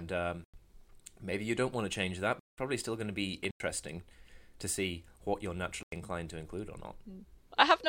And um, maybe you don't want to change that, but probably still going to be interesting to see what you're naturally inclined to include or not. Mm. I have